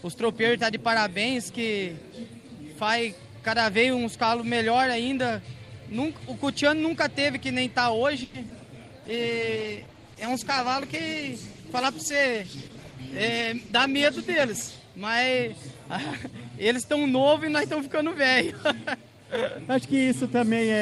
Os tropeiros tá de parabéns que faz cada vez uns cavalos melhor ainda. Nunca, o Cutiano nunca teve que nem tá hoje. E é uns cavalos que falar para você é, dá medo deles. Mas eles estão novos e nós estamos ficando velhos. Acho que isso também